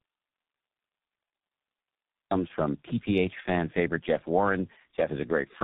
meditation comes from TPH fan favorite Jeff Warren. Jeff is a great